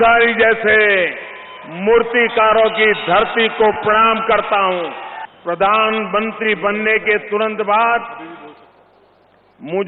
जैसे मूर्तिकारों की धरती को प्रणाम करता हूं प्रधानमंत्री बनने के तुरंत बाद